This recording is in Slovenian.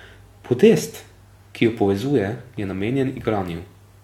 Podest, ki ju povezuje, je namenjen igranju.